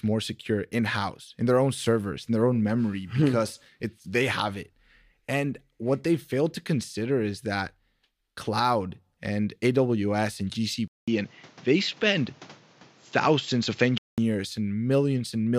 more secure in house in their own servers in their own memory hmm. because it's they have it and what they fail to consider is that cloud and aws and gcp and they spend thousands of engineers and millions and